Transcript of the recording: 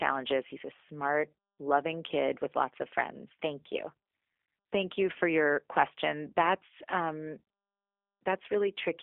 challenges. He's a smart, loving kid with lots of friends. Thank you. Thank you for your question. That's um, that's really tricky